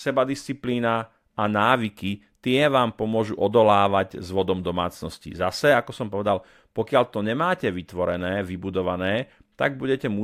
seba disciplína a návyky, tie vám pomôžu odolávať s vodom domácnosti. Zase, ako som povedal, pokiaľ to nemáte vytvorené, vybudované, tak budete